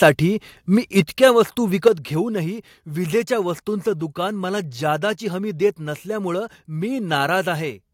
घरासाठी मी इतक्या वस्तू विकत घेऊनही विजेच्या वस्तुंचं दुकान मला जादाची हमी देत नसल्यामुळं मी नाराज आहे.